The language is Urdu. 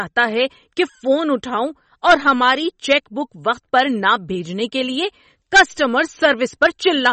چاہتا ہے کہ فون اٹھاؤں اور ہماری چیک بک وقت پر نہ بھیجنے کے لیے کسٹمر سروس پر چلاؤں۔